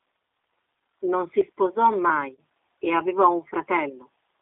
Non si sposò mai e aveva un fratello,